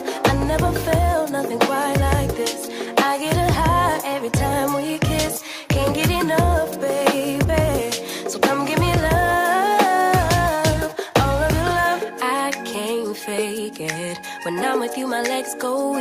naked. When I'm with you, my legs go